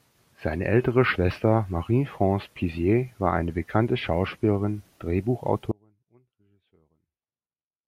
Seine ältere Schwester Marie-France Pisier war eine bekannte Schauspielerin, Drehbuchautorin